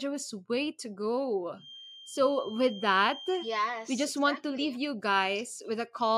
arduous way to go. So with that, yes, we just want exactly. to leave you guys with a call